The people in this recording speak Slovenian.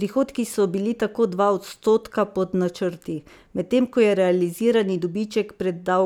Prihodki so bili tako dva odstotka pod načrti, medtem ko je realizirani dobiček pred